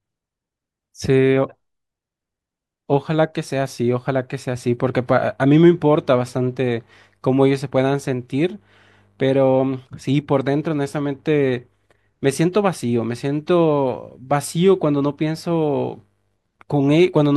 se- o- ojalá que sea así, ojalá que sea así, porque pa- a mí me importa bastante cómo ellos se puedan sentir Pero sí, por dentro, honestamente, me siento vacío, me siento vacío cuando no pienso con e- cuando